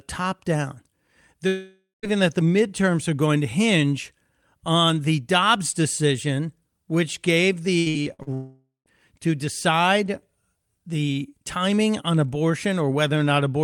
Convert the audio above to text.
top down, they're believing that the midterms are going to hinge on the Dobbs decision, which gave the to decide the timing on abortion or whether or not